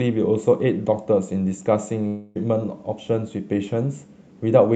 will also aid doctors in discussing treatment options with patients without